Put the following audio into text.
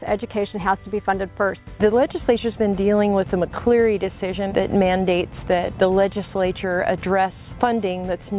education has to be funded first. The legislature's been dealing with the McCleary decision that mandates that the legislature address funding that's